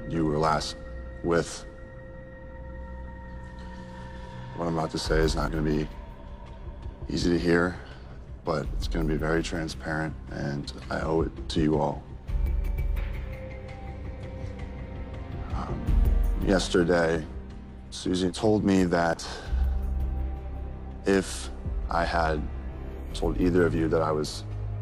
you were last with. What I'm about to say is not going to be easy to hear but it's going to be very transparent, and I owe it to you all. Um, yesterday, Susie told me that if I had told either of you that I was